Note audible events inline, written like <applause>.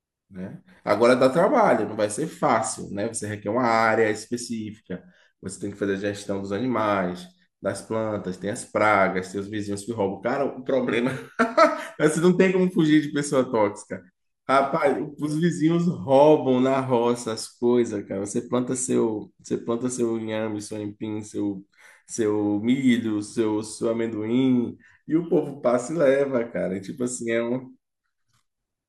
né? Agora dá trabalho, não vai ser fácil, né? Você requer uma área específica, você tem que fazer a gestão dos animais, das plantas, tem as pragas, tem os vizinhos que roubam. Cara, o problema, <laughs> é você não tem como fugir de pessoa tóxica. Rapaz, os vizinhos roubam na roça as coisas, cara. Você planta seu, você planta seu inhame, seu empim, seu, seu milho, seu, seu amendoim, e o povo passa e leva, cara. E, Tipo assim, é uma